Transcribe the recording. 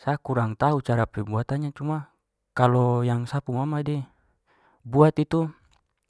sa kurang tahu cara pembuatannya, cuma kalau yang sa pu mama de buat itu